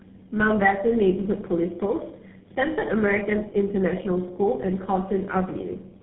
Mountbatten Neighbourhood Police Post Stamford American International School and Carlton Avenue